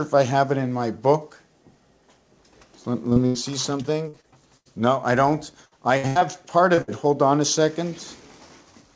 if I have it in my book. So let, let me see something. No, I don't. I have part of it. Hold on a second.